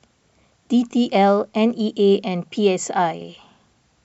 D T L N E A and P S I